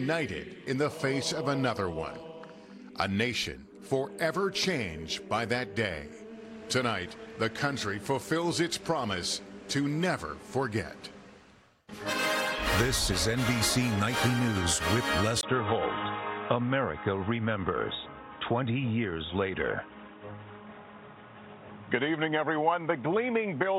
united in the face of another one. A nation forever changed by that day. Tonight, the country fulfills its promise to never forget. This is NBC Nightly News with Lester Holt. America remembers 20 years later. Good evening, everyone. The gleaming